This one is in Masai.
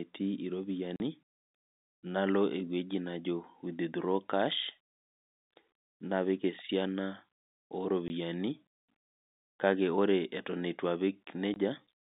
enetii iropiyiani nalo naaji eweji nejo withdrawal cash napik esiana oo ropiyiani, kake ore eton etu apik nejia